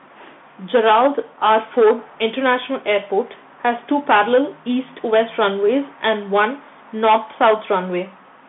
Gerald R. Ford International Airport has two parallel east-west runways and one north-south runway.